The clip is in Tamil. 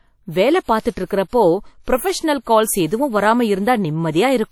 வேலை பார்த்துட்டு இருக்குறப்போ, புரொஃபஷனல் கால்ஸ் எதுவும் வராம இருந்தா நிம்மதியா